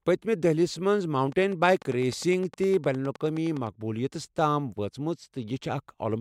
پٔتمہِ دٔہلِس منٛز ماؤنٹین بائیک ریسنگ تہِ بین الاقوٲمی مقبولیتَس تام وٲژمٕژ تہٕ یہِ چھُ اکھ اولمپک